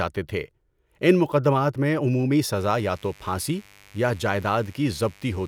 جاتے تھے، ان مقدمات میں عمومی سزا یا تو پھانسی یا جائیداد کی ضبطی ہوتی